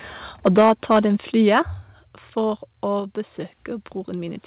Og da tar dem flyet for å besøke broren min i